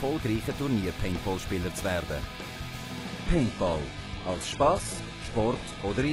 erfolgreicher Turnier-Paintball-Spieler zu werden. Paintball als Spass Sport oder